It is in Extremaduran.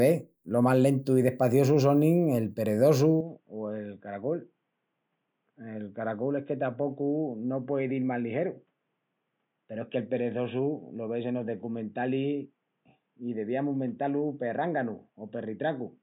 revés, los más lentus i despaciosus sonin el perezosu, o el caracul. El caracul es que tapocu no puei dil más ligeru peru es que el perezosu lo ves enos decumentalis... i deviamus mentá-lu perránganu o perritracu.